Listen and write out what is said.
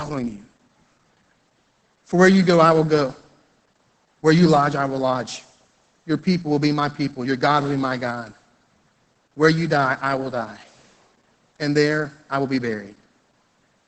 following you. For where you go, I will go. Where you lodge, I will lodge. Your people will be my people. Your God will be my God. Where you die, I will die. And there I will be buried.